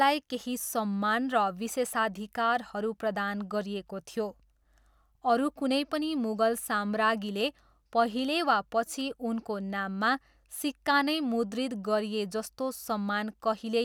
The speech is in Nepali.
केही सम्मान र विशेषाधिकारहरू प्रदान गरिएको थियो, अरू कुनै पनि मुगल सम्राज्ञीले पहिले वा पछि उनको नाममा सिक्का नै मुद्रित गरिएजस्तो सम्मान कहिल्यै